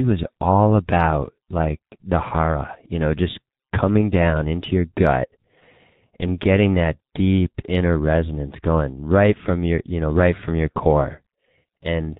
was all about like the hara you know just coming down into your gut and getting that deep inner resonance going right from your you know right from your core and